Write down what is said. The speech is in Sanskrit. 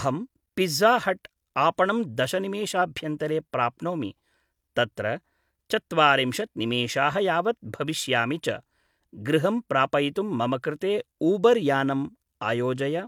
अहंं पिज़्जा हट्‌ आपणं दशनिमेषाभ्यन्तरे प्राप्नोमि, तत्र चत्वारिंशत्‌ निमेषाः यावत् भविष्यामि च, गृहं प्रापयितुं मम कृते ऊबर्‌ यानम् आयोजय